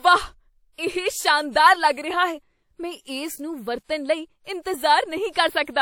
ਵਾਹ, ਇਹ ਸ਼ਾਨਦਾਰ ਲੱਗ ਰਿਹਾ ਹੈ! ਮੈਂ ਇਸ ਨੂੰ ਵਰਤਣ ਲਈ ਇੰਤਜ਼ਾਰ ਨਹੀਂ ਕਰ ਸਕਦਾ।